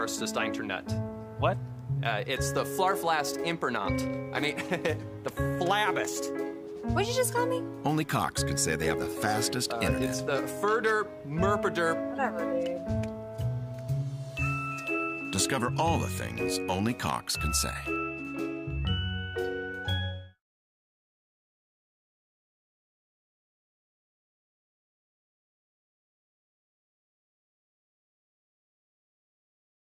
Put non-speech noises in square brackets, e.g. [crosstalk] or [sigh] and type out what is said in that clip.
fastest internet. What? Uh, it's the flarflast impernant. I mean, [laughs] the flabbest. What'd you just call me? Only Cox could say they have the fastest uh, internet. It's the furder merperder. Whatever, Discover all the things only Cox can say.